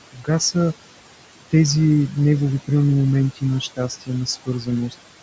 кога са тези негови примерно моменти на щастие, на свързаност,